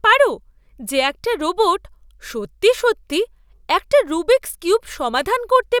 পারো যে, একটা রোবট সত্যি সত্যি একটা রুবিকস্ কিউব সমাধান করতে